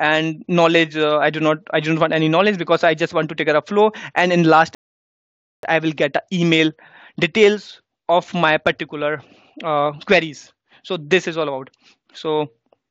and knowledge uh, i do not i do not want any knowledge because i just want to take a flow and in last i will get email details of my particular uh, queries so this is all about so